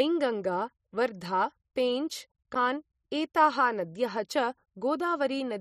वैङ्गाङ्गा, वर्धा, पेञ्च्, कान्हान् एताः नद्यः च गोदावरी